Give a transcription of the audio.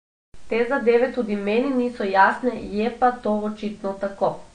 Te zadeve tudi meni niso jasne, je pa to očitno tako.